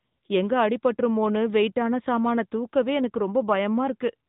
எங்க அடிபட்டுருமோன்னு வெயிட்டான சாமானத்த தூக்கவே எனக்கு ரொம்ப பயமா இருக்கு.